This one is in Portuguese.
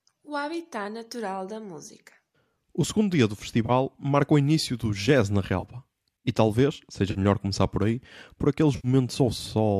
o habitat natural da música. O segundo dia do festival marca o início do jazz na relva. E talvez seja melhor começar por aí, por aqueles momentos ao sol,